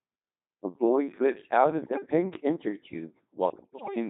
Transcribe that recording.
A boy flips out of the pink intertube while a boy in